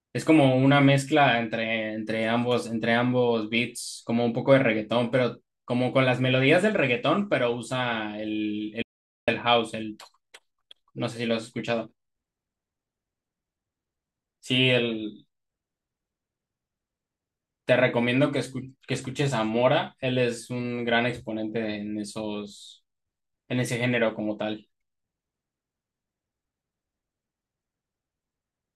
Es como una mezcla entre, entre ambos, entre ambos beats, como un poco de reggaetón, pero como con las melodías del reggaetón, pero usa el, el del house, el, no sé si lo has escuchado. Sí, el, te recomiendo que, escu- que escuches a Mora, él es un gran exponente en esos, en ese género como tal.